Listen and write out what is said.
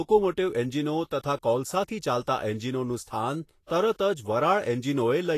locomotive એન્જિનો તથા કોલસાથી ચાલતા એન્જિનોનું સ્થાન તરત જ વરાળ એન્જિનોએ લઈ